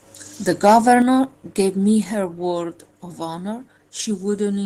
The Governor gave me her word of honor she wouldn't